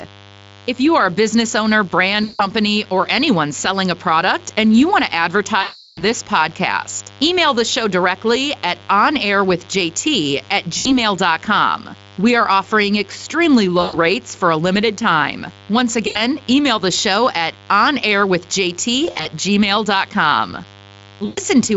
If you are a business owner, brand, company, or anyone selling a product and you want to advertise this podcast, email the show directly at onairwithjt at gmail.com. We are offering extremely low rates for a limited time. Once again, email the show at onairwithjt at gmail.com. Listen to